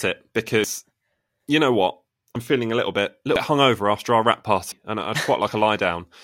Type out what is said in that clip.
it because you know what? I'm feeling a little bit, a little bit hungover after our wrap party, and I'd quite like a lie down.